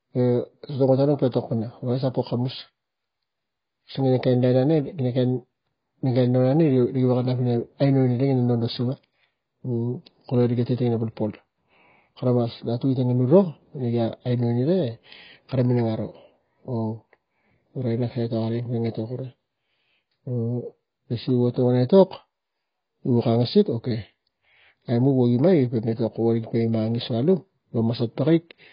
E so tang ot neng mem etok pana ne ga sa pokamus kisang eni lain ang ina kain non auneng wogi na aino ira tang ina non lo sava kula ngan tetengina polpol e kara mas voti nganu ro gi ke keira kara minang aro gura sa ina kara etok nasi wogi tokon etok nuk puk angasig aimuk vogi ma etok nasi alu peik.